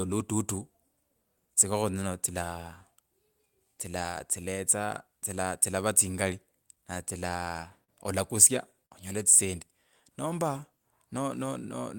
olututu. tsingokho tsino tsila tsila tsiletsa tsila tsila tsilava tsingali. tsila olakusya onyole etsisendi. Nomba. no no